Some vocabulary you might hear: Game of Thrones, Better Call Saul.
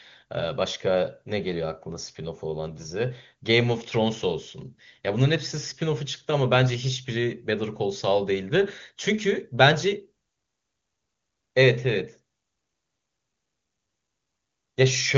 Ee, Başka ne geliyor aklına spin-off olan dizi? Game of Thrones olsun. Ya bunların hepsi spin-off'u çıktı ama bence hiçbiri Better Call Saul değildi. Çünkü bence evet evet. Ya şöyle